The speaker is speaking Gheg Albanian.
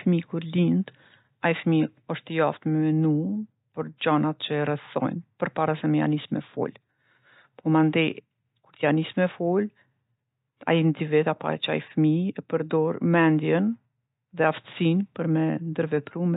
fmi kur lindë, ai fmi osht i aftë me menu për gjanat që e rrethojin përpara se me ia nisë me folë. Po mandej, kur t'ja nisë me folë, ai individ apo qaj fmi, e përdorë mendjen dhe aftsinë për me ndërvepru